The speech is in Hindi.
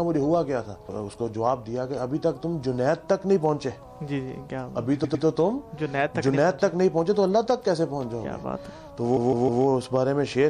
मुझे हुआ क्या था तो उसको जवाब दिया कि अभी तक तुम जुनैद तक नहीं पहुंचे जी जी क्या अभी तो तुम जुनैद तक जुनैद तक नहीं पहुंचे तो अल्लाह तक कैसे पहुंच जाओ क्या बात तो वो उस बारे में शेर